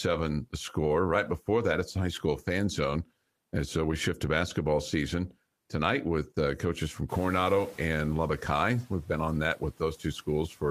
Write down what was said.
the score. Right before that, it's the high school fan zone and so uh, we shift to basketball season tonight with uh, coaches from Coronado and Lubbock High. We've been on that with those two schools for